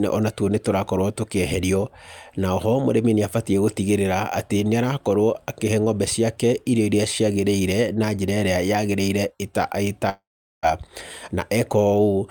ona two nĩ tũrakorwo tũkĩeherio. Na oho mũrĩmi nĩ abatiĩ gũtigĩrĩra atĩ nĩ arakorwo akĩhe ng'ombe ciake irio iria ciagĩrĩire na njĩra ĩrĩa yagĩrĩire ĩtagũitanga, na eka ũũ